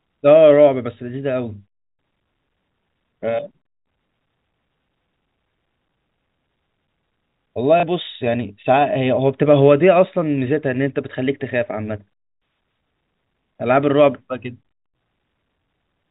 ده رعب بس لذيذة أوي آه، والله بص يعني ساعات هي هو بتبقى هو دي اصلا ميزتها ان انت بتخليك تخاف عامه العاب الرعب بتبقى كده